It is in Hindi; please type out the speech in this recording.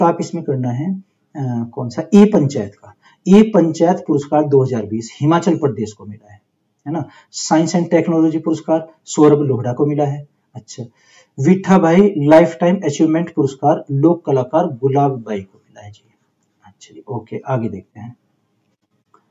आप इसमें करना है आ, uh, कौन सा ई पंचायत का ई पंचायत पुरस्कार 2020 हिमाचल प्रदेश को मिला है है ना साइंस एंड टेक्नोलॉजी पुरस्कार सौरभ लोहड़ा को मिला है अच्छा भाई लाइफ टाइम अचीवमेंट पुरस्कार लोक कलाकार गुलाब भाई को मिला है जी अच्छा जी ओके आगे देखते हैं